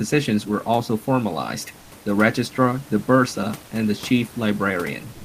positions were also formalized: the Registrar, the Bursar and the Chief Librarian.